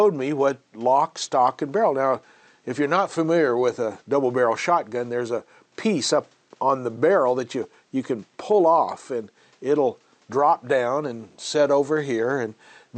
me what lock, stock, and barrel. Now, if you're not familiar with a double barrel shotgun, there's a piece up on the barrel that you, you can pull off and it'll drop down and set over here. And